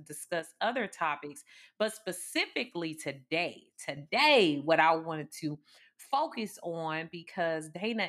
discuss other topics, but specifically today. Today what I wanted to focus on because Dana